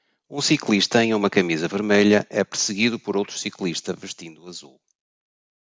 Um ciclista em uma camisa vermelha é perseguido por outro ciclista vestindo azul.